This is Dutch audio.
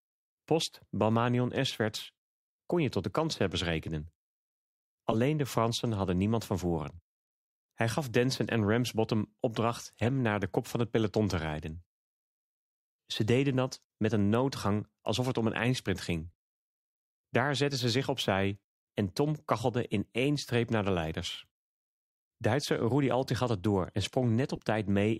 Post Balmanion Esverts kon je tot de kanshebbers rekenen. Alleen de Fransen hadden niemand van voren. Hij gaf Denson en Ramsbottom opdracht hem naar de kop van het peloton te rijden. Ze deden dat met een noodgang alsof het om een eindsprint ging. Daar zetten ze zich opzij en Tom kachelde in één streep naar de leiders. Duitse Rudi Altig had het door en sprong net op tijd mee